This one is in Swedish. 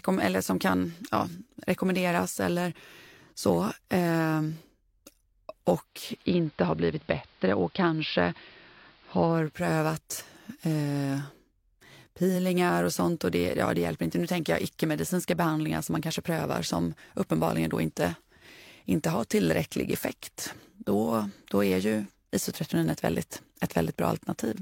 rekom eller som kan ja, rekommenderas eller så, eh, och inte har blivit bättre och kanske har prövat eh, peelingar och sånt och det, ja, det hjälper inte. Nu tänker jag icke-medicinska behandlingar som man kanske prövar som uppenbarligen då inte, inte har tillräcklig effekt. Då, då är ju isotretinoin ett väldigt, ett väldigt bra alternativ.